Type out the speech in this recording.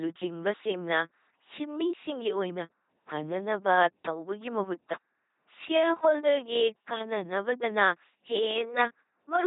ꯂꯨꯆꯤꯡꯕꯁꯤꯡꯅ ꯁꯤꯟꯃꯤꯁꯤꯡꯒꯤ ꯑꯣꯏꯅ ꯐꯅꯅꯕ ꯇꯧꯕꯒꯤ ꯃꯍꯨꯠꯇ ꯁꯦꯌꯔꯍꯣꯜꯗꯔꯒꯤ ꯀꯥꯟꯅꯅꯕꯗꯅ ꯍꯦꯟꯅ